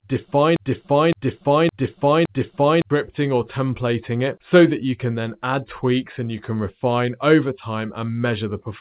scripting or templating it, so that you can then add tweaks and you can refine over time and measure the